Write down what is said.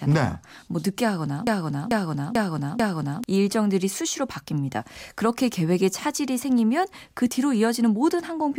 아니잖아요. 네. 뭐 늦게 하거나 이 일정들이 수시로 바뀝니다. 그렇게 계획에 잘 차질이 생기면 그 뒤로 이어지는 모든 항공편의